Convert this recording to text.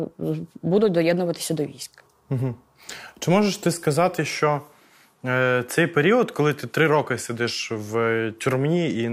буду доєднуватися до військ. Угу. Чи можеш ти сказати, що Е, цей період, коли ти три роки сидиш в тюрмі і